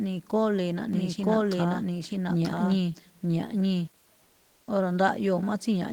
naꞌnii̱ kólée̱ naꞌnii̱, xí na̱ꞌkha̱a ña̱ꞌñii̱. Óra̱ ndaꞌyoo̱ má tsí